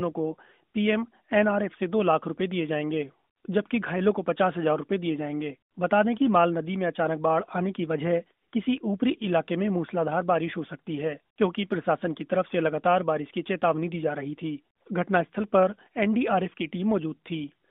को PM NRF से दो लाख रुपए दिए जाएंगे जबकि घायलों को पचास हजार रूपए दिए जाएंगे बता दें कि माल नदी में अचानक बाढ़ आने की वजह किसी ऊपरी इलाके में मूसलाधार बारिश हो सकती है क्योंकि प्रशासन की तरफ से लगातार बारिश की चेतावनी दी जा रही थी घटनास्थल पर एनडीआरएफ की टीम मौजूद थी